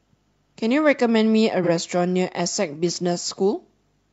can you recommend me a restaurant near Essec Business School